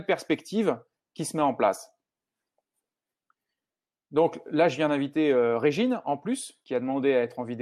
perspective qui se met en place. Donc là, je viens d'inviter euh, Régine, en plus, qui a demandé à être en